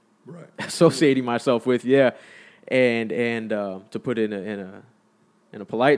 right. associating myself with, yeah, and and uh, to put in a, in a in a polite